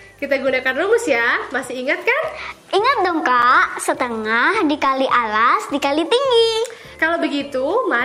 Kita gunakan rumus ya, masih ingat kan? Ingat dong kak, setengah dikali alas dikali tinggi. Kalau begitu, mari